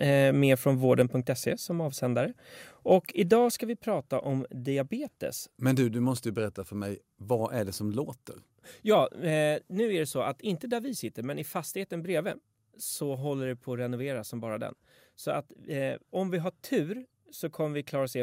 eh, med från vården.se som avsändare. Och idag ska vi prata om diabetes. Men du, du måste ju berätta för mig, vad är det som låter? Ja, eh, nu är det så att inte där vi sitter, men i fastigheten bredvid så håller det på att renoveras som bara den. Så att eh, om vi har tur så kommer vi klara oss